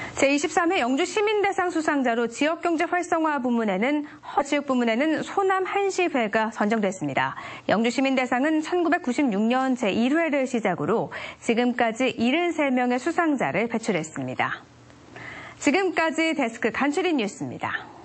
제23회 영주 시민대상 수상자로 지역경제 활성화 부문에는 허원권 문화체육 부문에는 소남 한시회가 선정됐습니다. 영주 시민대상은 1996년 제1회를 시작으로 지금까지 73명의 수상자를 배출했습니다. 지금까지 데스크 간추린 뉴스입니다.